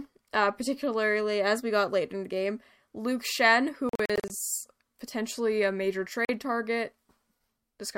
uh, particularly as we got late in the game. Luke Schenn, who is potentially a major trade target, discuss